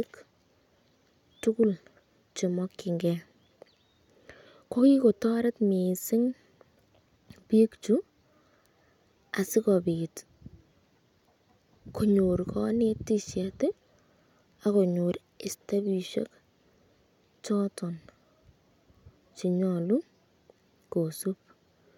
tukul chemakyinike ,ko kikotoret mising bik chu asikobit konyor kanetisyet akonyoru ostepishek choton chenyolu kosubot,